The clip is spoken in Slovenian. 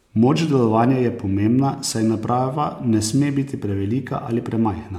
Moč delovanja je pomembna, saj naprava ne sme biti prevelika ali premajhna.